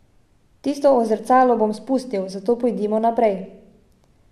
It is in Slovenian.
Tisto o zrcalu bom spustil, zato pojdimo naprej.